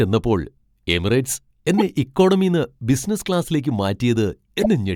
ചെന്നപ്പോൾ എമിറേറ്റ്സ് എന്നെ ഇക്കണോമീന്ന് ബിസിനസ് ക്ലാസ്സിലേക്ക് മാറ്റിയത് എന്നെ